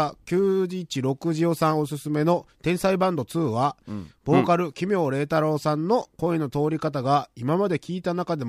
た916ジオさんおすすめの天才バンド2は、うん、ボーカル、奇妙麗太郎さんの声の通り方が今まで聞いた中で